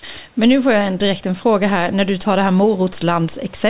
Men nu får jag en, direkt en fråga här när du tar det här morotslandsexemplet.